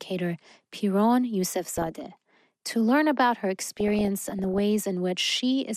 educator Pirronne Yousefzadeh to learn about her experience and the ways in which she is